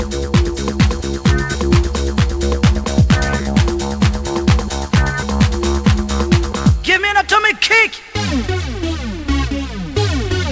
atomic kick